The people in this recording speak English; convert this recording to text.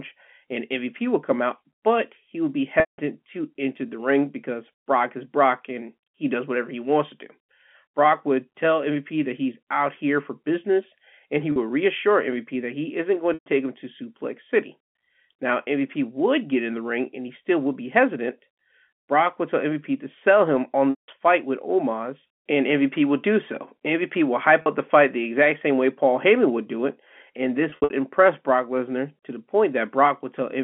and MVP will come out, but he will be hesitant to enter the ring because Brock is Brock and he does whatever he wants to do. Brock would tell MVP that he's out here for business, and he will reassure MVP that he isn't going take him to Suplex City. Now, MVP would get in the ring and he still would be hesitant. Brock would tell MVP to sell him on fight with Omos, and MVP will do so. MVP will hype up the fight the exact same way Paul Heyman would do it, and this would impress Brock Lesnar to the point that Brock would tell